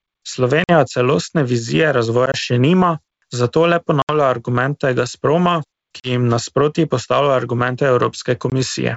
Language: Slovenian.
Slovenija celostne vizije razvoja še nima, zato le ponavlja argumente Gazproma, jim nasproti postavlja argumente evropske komisije.